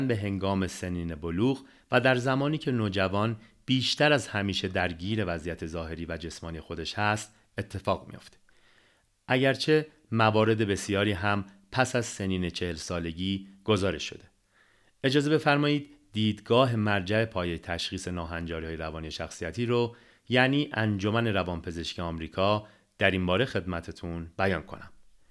به هنگام سنین بلوغ و در زمانی که نوجوان بیشتر از همیشه درگیر وضعیت ظاهری و جسمانی خودش هست اتفاق میافته. اگرچه موارد بسیاری هم پس از سنین چهل سالگی گزارش شده. اجازه بفرمایید دیدگاه مرجع پایه تشخیص ناهنجاری های روانی شخصیتی رو یعنی انجمن روانپزشکی آمریکا در این باره خدمتتون بیان کنم.